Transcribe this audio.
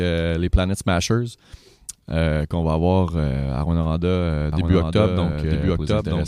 les Planet Smashers qu'on va avoir à Rwanda début octobre, donc pour les intéressés.